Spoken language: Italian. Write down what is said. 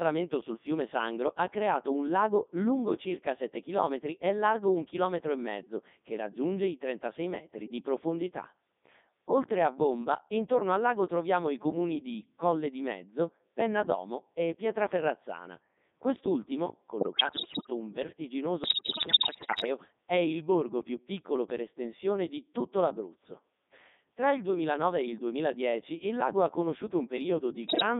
sbarramento sul fiume Sangro ha creato un lago lungo circa 7 km e largo 1,5 km, che raggiunge i 36 metri di profondità. Oltre a Bomba, intorno al lago troviamo i comuni di Colle di Mezzo, Penna d'Omo e Pietraferrazzana – Quest'ultimo, collocato sotto un vertiginoso sperone calcareo, è il borgo più piccolo per estensione di tutto l'Abruzzo. Tra il 2009 e il 2010 il lago ha conosciuto un periodo di grande